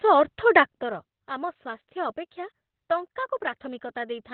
ortho ଡାକ୍ତର ଆମ ସ୍ୱାସ୍ଥ୍ୟ ଅପେକ୍ଷା ଟଙ୍କାକୁ ପ୍ରାଥମିକତା